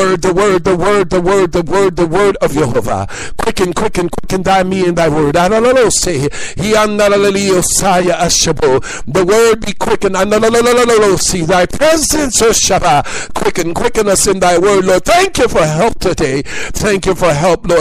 word, the word, the word, the word, the word, the word of Jehovah. Quicken, quicken, quicken thy me and thy word. The word be quickened. Thy presence, O oh Shabbat. Quicken, quicken us in thy word, Lord. Thank you for help today. Thank you for help, Lord.